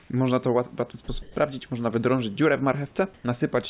Można to w łatwy sposób sprawdzić, można wydrążyć dziurę w marchewce, nasypać